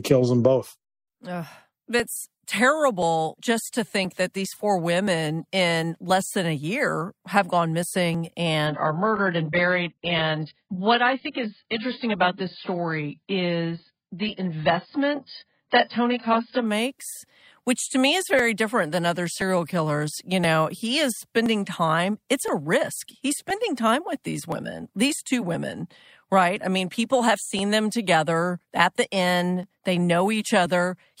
kills them both Ugh, that's terrible just to think that these four women in less than a year have gone missing and are murdered and buried and what i think is interesting about this story is the investment that tony costa makes which to me is very different than other serial killers. You know, he is spending time, it's a risk. He's spending time with these women, these two women, right? I mean, people have seen them together at the inn. They know each other.